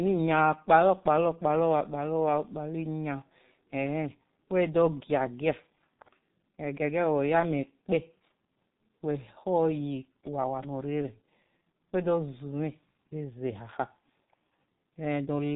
yan ugha kpalor-kpalor, uwido-gia gia uwe-yamen kpe uhohe ye-uwa wa nore-eren